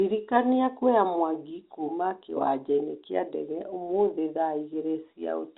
ndirikania kuoya mwangi kuuma kĩwanja kĩa ndege ũmũthĩ thaa igĩrĩ cia